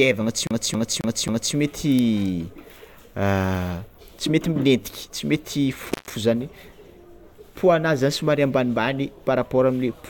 tsy mety tsy mety milentiky tsy mety fofo zany poids-nazy zany somary ambanimbany par rapport amle